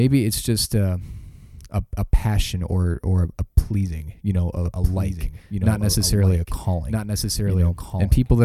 maybe it's just, uh, a, a passion or or a pleasing, you know, a, a like, not necessarily a calling, you know. And people that